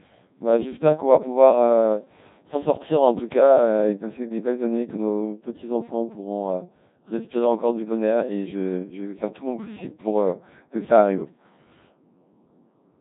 Bah, j'espère qu'on va pouvoir euh, s'en sortir en tout cas euh, et passer des belles années, que nos petits-enfants pourront euh, respirer encore du bon air et je, je vais faire tout mon possible pour euh, que ça arrive.